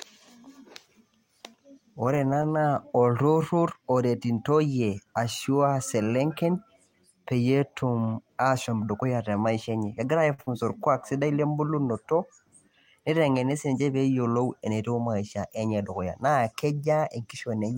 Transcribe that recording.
Ore ena naa olturur oret intoiyie anaa iselenken peyie etum ashom dukuya te maisha enye. Egira aifunza olkwaak sidai lembulunoto neitengeni sii ninche pee eyiolou enetiu maisha enye e dukuya. Naa kejaa enkishon enye